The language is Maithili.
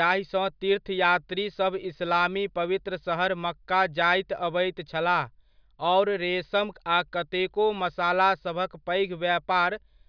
जाहिसँ तीर्थयात्रीसभ इस्लामी पवित्र शहर मक्का जाइत अबैत छलाह आओर रेशम आ कतेको मसालासभक पैघ व्यापार